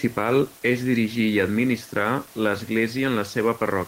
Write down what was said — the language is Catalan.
principal és dirigir i administrar l'església en la seva